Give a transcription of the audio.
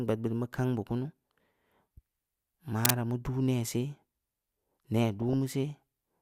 rii mu kang beu kunu, maraa mu duuh neh seh, neh duuh mu seh,